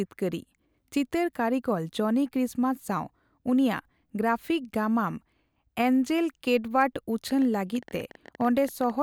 ᱡᱤᱛᱠᱟᱹᱨᱤᱡ, ᱪᱤᱛᱟᱹᱨ ᱠᱟᱹᱨᱤᱜᱚᱞ ᱡᱚᱱᱤ ᱠᱨᱤᱥᱢᱟᱥ ᱥᱟᱣ ᱩᱱᱤᱭᱟᱜ ᱜᱨᱟᱯᱷᱤᱠ ᱜᱟᱢᱟᱢ ᱮᱱᱡᱮᱞ ᱠᱮᱴᱵᱟᱨᱰ ᱩᱪᱷᱟᱹᱱ ᱞᱟᱹᱜᱤᱫ ᱛᱮ ᱚᱸᱰᱮ ᱥᱚᱦᱚᱨ